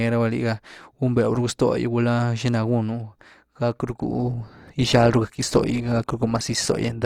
raba liga, gunbew rucu stogy gulá xina gunu gack ruchu gixal ru gëkyw ztogy, gack rucku maziz stogy entre